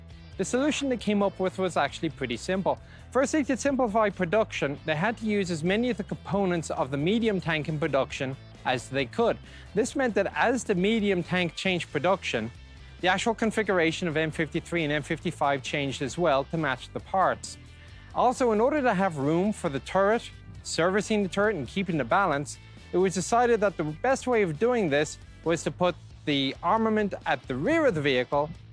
The solution they came up with was actually pretty simple. Firstly, to simplify production, they had to use as many of the components of the medium tank in production as they could. This meant that as the medium tank changed production, the actual configuration of M53 and M55 changed as well to match the parts. Also, in order to have room for the turret, servicing the turret and keeping the balance, it was decided that the best way of doing this was to put the armament at the rear of the vehicle